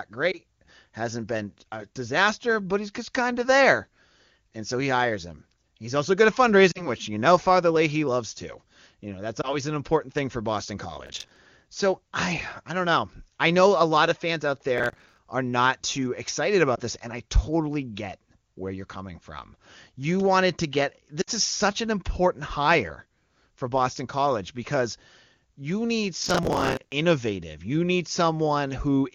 great, hasn't been a disaster, but he's just kind of there. And so he hires him. He's also good at fundraising, which you know Father Leahy loves to, You know, that's always an important thing for Boston College. So I I don't know. I know a lot of fans out there are not too excited about this, and I totally get where you're coming from. You wanted to get this is such an important hire for Boston College because you need someone innovative. You need someone who